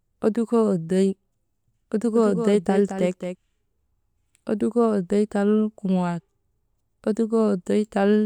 ottukoo oddoy, ottukoo oddoy tal tek,, ottukoo oddoy tal kuŋaal,, ottukoo oddoy tal